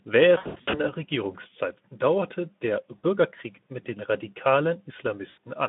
Während seiner Regierungszeit dauerte der Bürgerkrieg mit den radikalen Islamisten an.